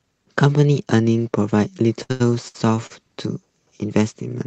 company earnings provided little solace to investment